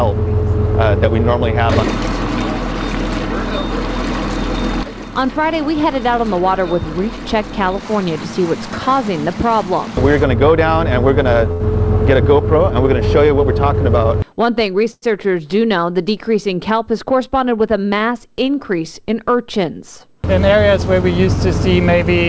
kelp uh, that we normally have on. On Friday, we headed out on the water with Reef Check California to see what's causing the problem. We're going to go down and we're going to get a GoPro, and we're going to show you what we're talking about. One thing researchers do know, the decreasing kelp has corresponded with a mass increase in urchins. In areas where we used to see maybe